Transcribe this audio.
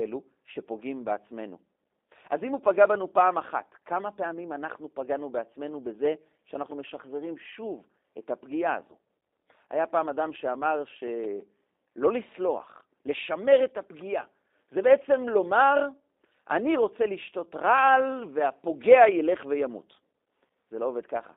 אלו שפוגעים בעצמנו. אז אם הוא פגע בנו פעם אחת, כמה פעמים אנחנו פגענו בעצמנו בזה שאנחנו משחזרים שוב את הפגיעה הזו? היה פעם אדם שאמר שלא לסלוח, לשמר את הפגיעה. זה בעצם לומר, אני רוצה לשתות רעל והפוגע ילך וימות. זה לא עובד ככה.